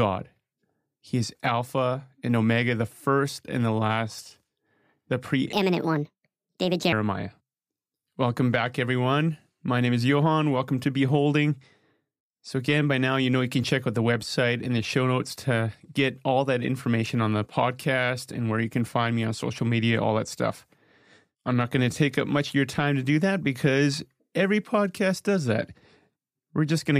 God. He is Alpha and Omega, the first and the last, the preeminent one, David Jeremiah. Welcome back, everyone. My name is Johan. Welcome to Beholding. So, again, by now, you know you can check out the website and the show notes to get all that information on the podcast and where you can find me on social media, all that stuff. I'm not going to take up much of your time to do that because every podcast does that. We're just going to